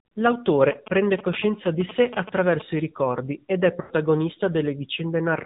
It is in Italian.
L'autore prende coscienza di sé attraverso i ricordi ed è protagonista delle vicende